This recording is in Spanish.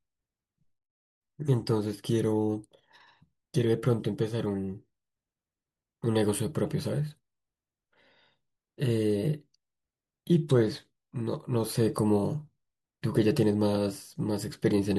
entonces quiero, quiero de pronto empezar un, un negocio propio, ¿sabes? Eh, Y pues, no, no sé cómo, tú que ya tienes más, más experiencia en